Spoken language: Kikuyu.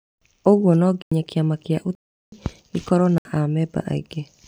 Ũguo no nginya kĩama kĩa gĩkorwo na amemba aingĩ